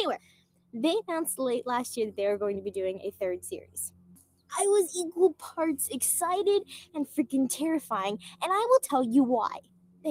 Anyway, they announced late last year that they were going to be doing a third series. I was equal parts excited and freaking terrifying, and I will tell you why.